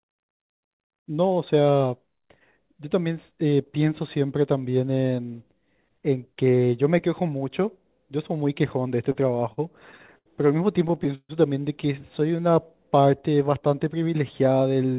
no, o sea, yo también s- eh, pienso siempre también en, en que yo me quejo mucho, yo soy muy quejón de este trabajo, pero al mismo tiempo pienso también de que soy una parte bastante privilegiada del